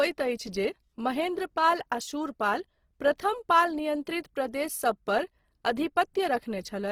होयत अछि जे महेन्द्रपाल आ शूरपाल प्रथम पाल नियन्त्रित प्रदेशसब पर अधिपत्य रखने